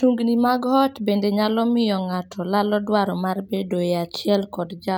Tungni mag ot bende nyalo miyo ng'ato lalo dwaro mar bedoe achiel kod